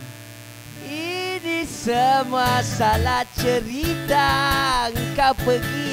semua salah cerita Engkau pergi